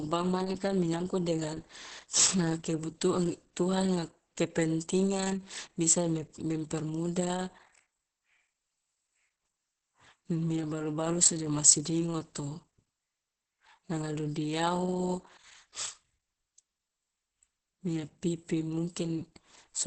bank mane kan menyangkut dengan na kebutu tuhan na kepentingan, bisa me- mempermudah mia balu balusu jo ma sidingoto, nanga dodiawu, mia pipi, mungkin